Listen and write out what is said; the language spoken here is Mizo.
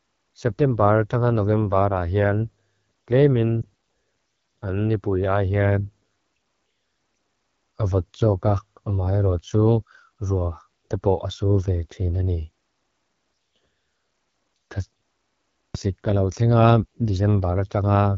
September tanga November a hian, kli min anu ni pui a hian, a phod tsokak omairotsu ruak tepo asuve tinani. Sikalau tinga December tanga